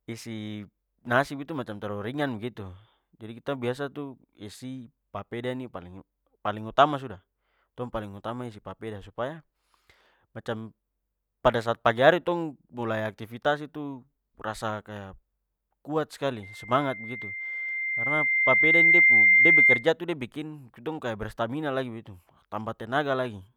Isi nasi begitu macam terlalu ringan begitu jadi, kita biasa tu, isi papeda nih paling paling utama sudah. Tong paling utama isi papeda supaya, macam pada saat pagi hari tong mulai aktivitas tu, rasa kaya kuat skali, semangat begitu. karna papeda ini de pu, de bekerja itu de bikin ketong kaya berstamina lagi begitu, tambah tenaga lagi.